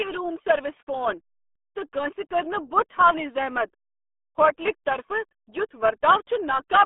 روم سروسہِ فون، تہٕ کٲنٛسہ كٔر نہٕ بُتھ ہاونٕچہِ ذہمتھ۔ ہوٹلٕکہ طرفہٕ یُتھ ورتاو چھُ نا قابلہِ